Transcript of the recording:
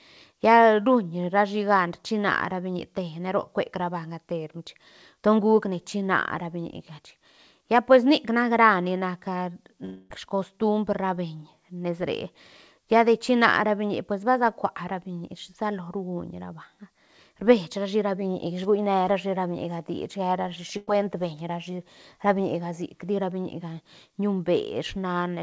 lla ruñ rashi gaan rchina ra biñi te ne roc cuec ra banga teerm chic don gucne chïna ra biñiga chic lla pues nic nac ra ne ni nac a nac scostumbr ra beñ nes re lla de china ra biñi pues basa cua ra biñi shi salo ru guñ ra banga rbech rashi ra biñiga ish gull ne rashi ra biñiga dich ge rashi shi cuent beñ rashi ra biñiga sic dira biñiga ñunbee snane